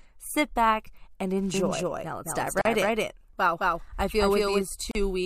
Sit back and enjoy. Now, let's dive right in. Wow. I feel with these two